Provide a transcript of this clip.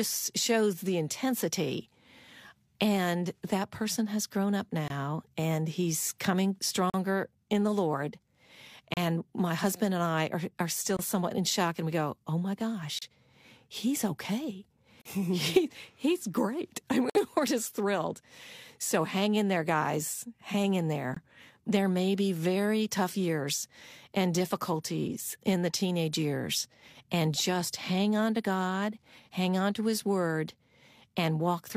just shows the intensity and that person has grown up now and he's coming stronger in the Lord. And my husband and I are, are still somewhat in shock and we go, oh my gosh, he's okay. he, he's great. I mean, we're just thrilled. So hang in there, guys. Hang in there. There may be very tough years and difficulties in the teenage years, and just hang on to God, hang on to His Word, and walk